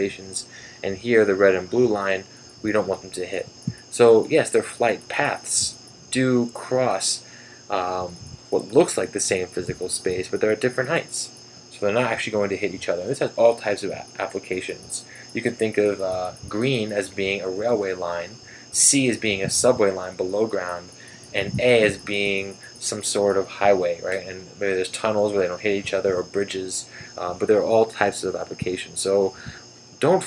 elevations. And here, the red and blue line, we don't want them to hit. So yes, their flight paths do cross um, what looks like the same physical space, but they're at different heights. So they're not actually going to hit each other. This has all types of applications. You can think of uh, green as being a railway line, C as being a subway line below ground, and A as being some sort of highway, right? And maybe there's tunnels where they don't hit each other or bridges, uh, but there are all types of applications. So don't